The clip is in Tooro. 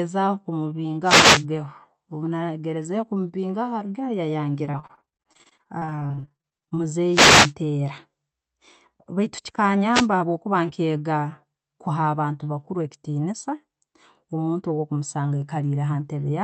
nagezaho kumibingaho arugeho, bwenageerezeho kumubingaho harugaho yayangiiraho. Muzeeyi yanteera baitu chikanyamba habwokba nkega kuhaa abantu abakuru ekitiniisa. Omuntu bwo kumusanga ayiikalile muntebe